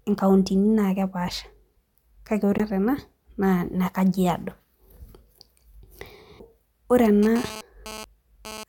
inkauntini naa ekepaasha kake ore tena naa ine kajiado. ore ena